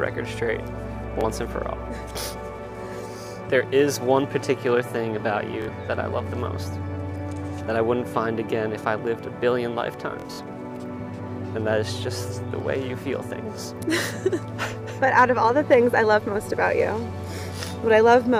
record straight once and for all. there is one particular thing about you that I love the most, that I wouldn't find again if I lived a billion lifetimes. And that is just the way you feel things. but out of all the things I love most about you, what I love